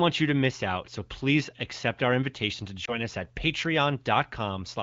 want you to miss out, so please accept our invitation to join us at patreon.com